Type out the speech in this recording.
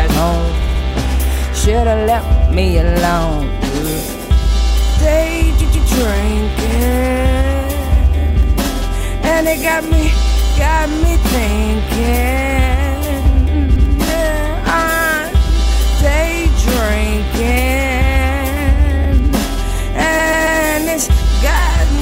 ass home. Should've left me alone. They drinking, and it got me, got me thinking.